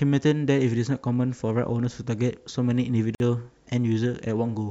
maintained that IT is not common for rights owners to target so many individual end users at one go